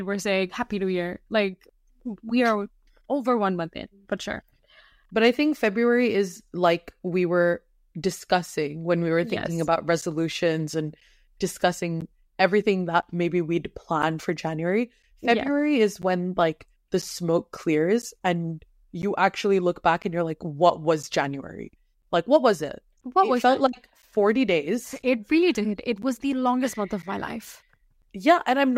we're saying Happy New Year. Like we are over one month in, but sure. But I think February is like we were discussing when we were thinking yes. about resolutions and discussing everything that maybe we'd plan for January. February yeah. is when like the smoke clears and you actually look back and you're like, what was January? Like, what was it? What it was felt it? like 40 days. It really did. It was the longest month of my life. Yeah. And I'm